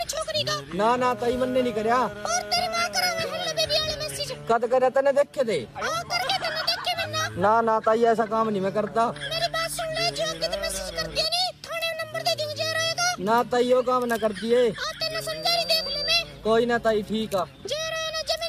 ना ना ताई मन्ने नहीं करया कद तने दे ना ना ताई ऐसा काम नहीं मैं करता तो ना ताई यो काम ना करती है कोई ना ताई ठीक है